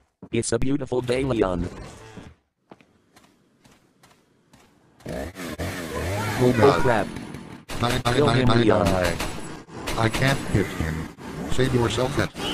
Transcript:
It's a beautiful day, Leon. Oh, oh God. oh crap. I, I, Kill I, him, I, Leon. I, I can't hit him. Save yourself that.